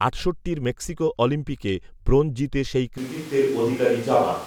আটষট্টির Mexico অলিম্পিকে bronze জিতে সেই কৃতিত্বের অধিকারী জাপান